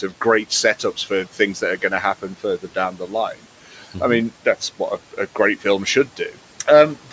of great setups for things that are going to happen further down the line. Mm-hmm. I mean, that's what a, a great film should do. Um,